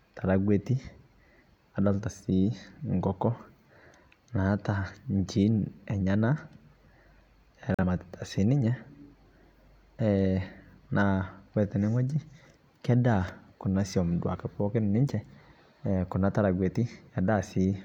taaragueti nadolita sii kokoon naata nchiin enyanak eramatita sii ninyee. Eeh naa ore tene ng'oji kedaa kuna soum duake pookin ninchee ee kuna taaragueti kedaa sii